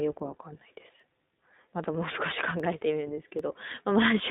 よくわかんないです。またもう少し考えてみるんですけど、まあ、マンシ